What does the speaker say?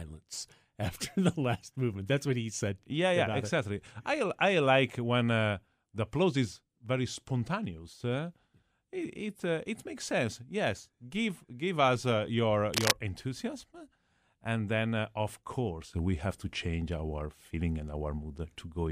silence after the last movement. That's what he said. Yeah, yeah, exactly. I, I like when uh, the applause is very spontaneous. Uh, it it, uh, it, makes sense. Yes, give give us uh, your your enthusiasm, and then uh, of course we have to change our feeling and our mood to go